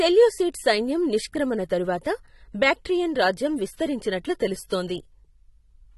Seleucid సైన్యం నిష్క్రమణ తరువాత, బాక్ట్రియన్ రాజ్యం విస్తరించినట్లు తెలుస్తోంది.